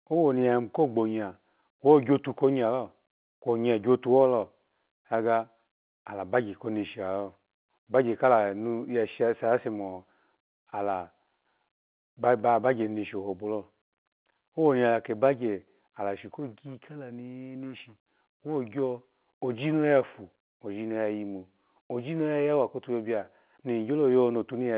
woni aya yimu ko gbonya kweyi gyotu konye lo kwonya gyetuholo kaga ola bagye ko neshi lalo, obagye kala ya shase mo ala ba ba wa bagye neneshi ohobo lo, owoni aja ke bagye ala shun ko gyikala nenashi kweyi ogyo oji noyafu oji noya wa kotuloyobiya ni gyo yo ni otunu